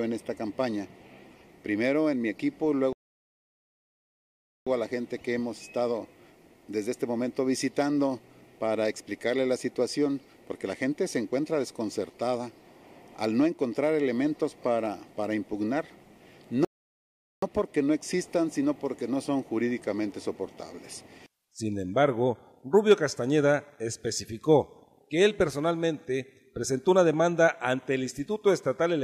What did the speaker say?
en esta campaña. Primero en mi equipo, luego a la gente que hemos estado desde este momento visitando para explicarle la situación, porque la gente se encuentra desconcertada al no encontrar elementos para, para impugnar no porque no existan, sino porque no son jurídicamente soportables. Sin embargo, Rubio Castañeda especificó que él personalmente presentó una demanda ante el Instituto Estatal